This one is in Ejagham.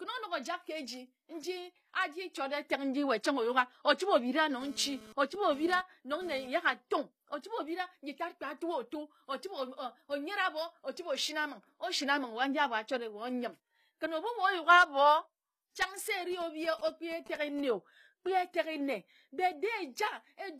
kin onok ojak ke eji nji akichord etek nji wae chnag oyuka ochibe obira nong nchi ochibe obitra nong nne nyak atung ochibe obira nyitad kpe atua otu ochibe anyana abor ochibe ochina aming ochina aming eba nji abor achore wae ayim kin ebu wae oyuk abor chang se ere obi okpi etek nne o kpi etek nne but de eja ejor